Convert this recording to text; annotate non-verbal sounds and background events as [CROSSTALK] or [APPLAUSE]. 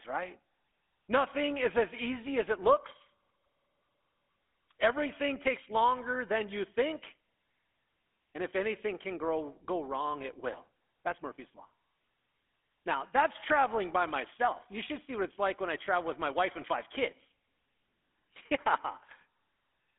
right? Nothing is as easy as it looks. Everything takes longer than you think. And if anything can grow, go wrong, it will. That's Murphy's Law. Now, that's traveling by myself. You should see what it's like when I travel with my wife and five kids. [LAUGHS] Yeah,